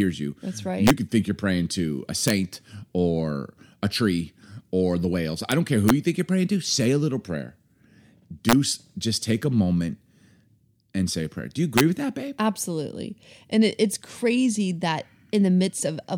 hears you. That's right. You could think you're praying to a saint or a tree or the whales. I don't care who you think you're praying to. Say a little prayer. Do just take a moment and say a prayer. Do you agree with that, babe? Absolutely. And it, it's crazy that in the midst of a